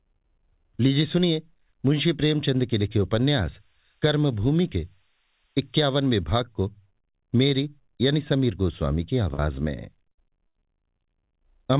लीजिए सुनिए मुंशी प्रेमचंद के लिखे उपन्यास कर्मभूमि के इक्यावनवें भाग को मेरी यानी समीर गोस्वामी की आवाज में